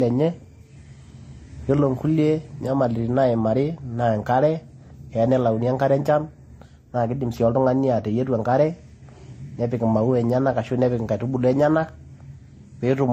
lenye . yiolo nkulie nyamalitin naimari naa enkare ,kelo nelayuni enkare enchan ,naa kidim sii oltungani ateyietu enkare nepik imau enyenak ashau nepik inkaitubulu enyenak petumoki